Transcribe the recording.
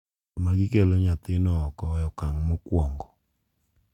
kama gikelo nyathino oko e okang’ mokwongo.